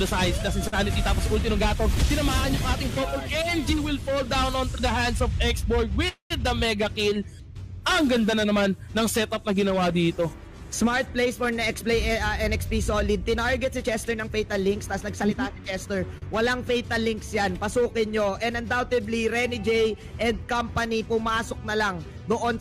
the side. That's Insanity tapos ulti ng gato. Tinamaan yung ating couple. Kenji will fall down onto the hands of Xborg with the mega kill. Ang ganda na naman ng setup na ginawa dito. Smart plays for NXP, uh, NXP solid. Tinarget si Chester ng Fatal Links tapos nagsalita mhm. si Chester. Walang Fatal Links yan. Pasukin nyo. And undoubtedly, Renny J and company pumasok na lang doon